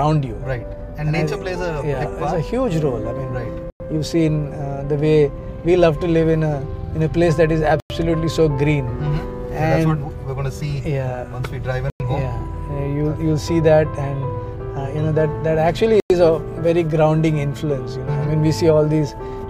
around you. Right. And, and nature I, plays a yeah, big part. a huge role. I mean, right. You've seen uh, the way we love to live in a in a place that is absolutely so green. Mm -hmm. And that's what we're going to see yeah, once we drive in home. Yeah, you'll you'll see that and. Uh, you know that that actually is a very grounding influence you know mm -hmm. i mean we see all these